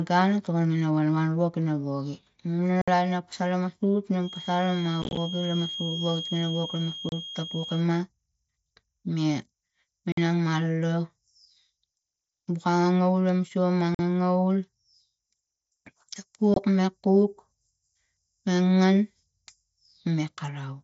gun tawan imam wanwan wok ina wage mi nang mam lana pasal lo masut mam pasal mam na wage la masut tapuk ima mia minang malolo maku ngangavul la masut minang malolo puk me kuk me ngan me karau